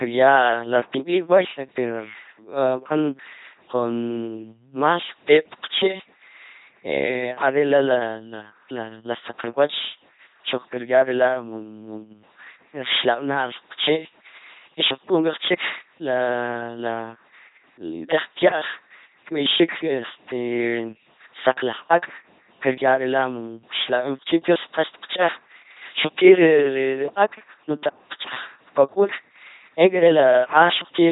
kiryaa ri rtib'lil wooy ri kir b'an jun maal más kpetik jun rjub'aal puw chi'are' la' la saq rwooch xuq kiryaa ri la' mom. mom rxnab'na'l qchi' y xuq k'o nk'ej chik la, la nk'ej tya'j kb'i'xik saq laj ak' kiryaa lela' mom kxlab'nik puq chi' peor si qal xtiq ch'aaj xuke ri ak' taq qcha'j ko'kwiik ek'ri a xuqke